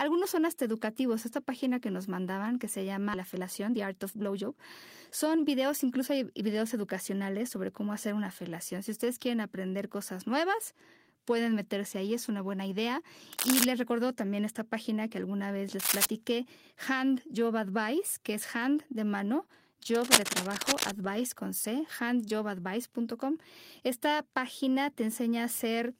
Algunos son hasta educativos. Esta página que nos mandaban, que se llama la felación, The Art of Blowjob, son videos, incluso hay videos educacionales sobre cómo hacer una felación. Si ustedes quieren aprender cosas nuevas, pueden meterse ahí, es una buena idea. Y les recuerdo también esta página que alguna vez les platiqué, Hand Job Advice, que es hand de mano, job de trabajo, advice con C, handjobadvice.com. Esta página te enseña a hacer